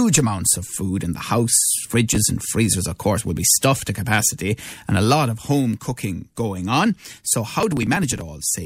amounts of food, and the house, fridges, and freezers, of course, will be stuffed to capacity, and a lot of home cooking going on. So, how do we manage it all